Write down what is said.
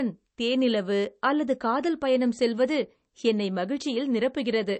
தேனிலவு அல்லது காதல் பயணம் செல்வது என்னை மகிழ்ச்சியில் நிரப்புகிறது.